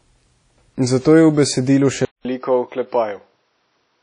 Zato je v besedilu še veliko oklepajev.